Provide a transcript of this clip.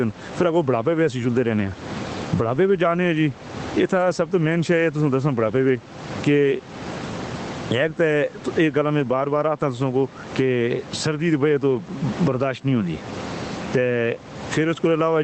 پھر اب او بڑھاپے میں رہنے ہیں بڑھاپے میں جانے ہیں جی اِتنا سب تو۔ اِک گلا میں بار بار کی سردی تو برداشت نہیں ہونی پھر اُسکو لاوا